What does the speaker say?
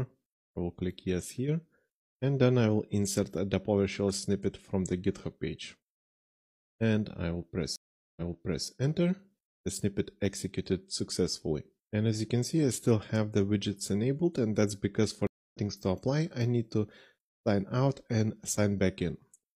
I will click yes here and then I will insert the PowerShell snippet from the GitHub page and I will press enter. The snippet executed successfully. And as you can see, I still have the widgets enabled and that's because for settings to apply, I need to sign out and sign back in.